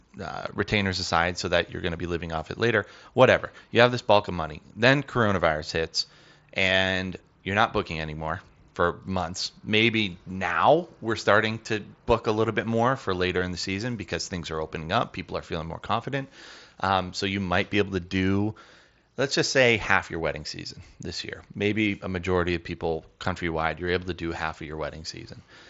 uh, retainers aside so that you're going to be living off it later. Whatever. You have this bulk of money. Then coronavirus hits, and you're not booking anymore for months. Maybe now we're starting to book a little bit more for later in the season because things are opening up. People are feeling more confident. Um, so you might be able to do, let's just say, half your wedding season this year. Maybe a majority of people countrywide, you're able to do half of your wedding season.